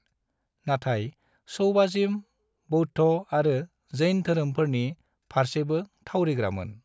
नाथाय शैवाजिम, बौद्ध आरो जैन धोरोमफोरनि फारसेबो थावरिग्रामोन।